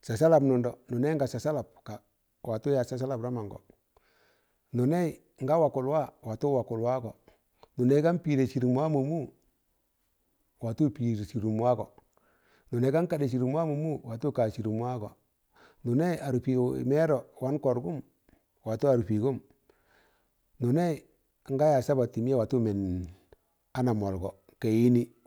sassalap nụndọ, nụnẹị nga sassalap, watu ya sassalap da mangọ, nụnẹị nga wakụl wa, watu wakụl waa gọ, nụnẹị gan pịịdẹ sịrụm wa mọ mụ, watu pịịd sịrụm waa gọ, nụnẹị gan kaɗẹ sịrum wa mọ mụ, watu kad sịrụm wa gọ, nụnẹị adụk pị mẹẹ dọ wan kọrgụm, watu aduk pigom, nunai nga ar saba ma watu mẹnd anọ mọlgọ, ka yịnị